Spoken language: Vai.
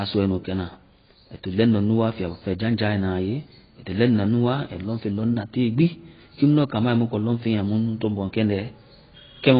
a sɔɛnukɛna. Ai to lɛŋndɔ nu wa fiiabɔ fɛjaŋja ai na a ye. Ai ti lɛŋndɔ nu wa ai lɔŋfeŋ lɔŋda te gbi. Kiimu lɔ kambá ai mu kɔ lɔŋfeŋ a, muanu mu tɔŋ mɔkɛndɛ. Kɛ lɔ